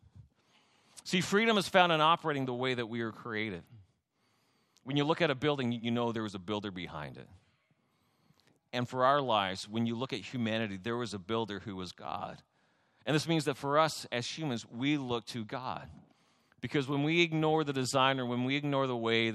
See, freedom is found in operating the way that we were created. When you look at a building, you know there was a builder behind it. And for our lives, when you look at humanity, there was a builder who was God. And this means that for us as humans, we look to God. Because when we ignore the designer, when we ignore the way